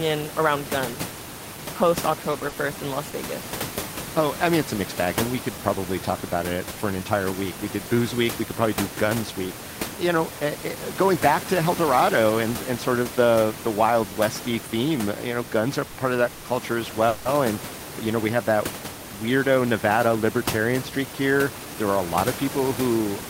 around guns post October 1st in Las Vegas? Oh, I mean, it's a mixed bag, and we could probably talk about it for an entire week. We did Booze Week. We could probably do Guns Week. You know, eh, eh, going back to Helldorado and, and sort of the, the Wild Westy theme, you know, guns are part of that culture as well. And, you know, we have that weirdo Nevada libertarian streak here. There are a lot of people who